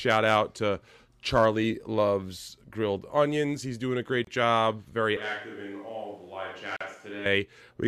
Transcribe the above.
shout out to Charlie Loves Grilled Onions. He's doing a great job, very active in all the live chats today. We